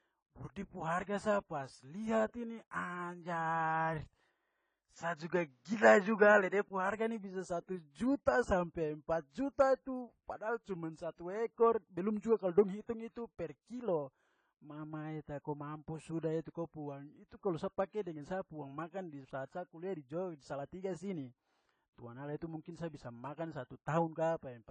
Baru da pu harga sa pas liat ini anjay sa juga gila juga lia de pu harga ni bisa satu juta sampai empat juta tu padahal cuman satu ekor. Belum juga kalau dong hitung itu per kilo, mama eta, ko mampus sudah tu ko pua uang, itu kalau sa pake dengan sa pu uang makan di saat-saat kulih di jo-salatiga sini, tuan allah, itu mungkin sa bisa makan satu tahun kapa empat